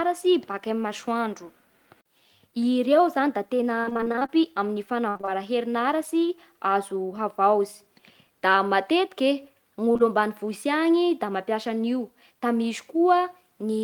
herin'aratsy baka amin'ny masoandro. Ireo zagny da tena manampy amin'ny fanamboara herinarasy azo havaozy. Da matetiky e ny olo ambanivohitsy any da mampiasa an'io, da misy koa